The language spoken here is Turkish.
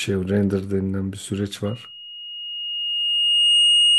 şey, o render denilen bir süreç var.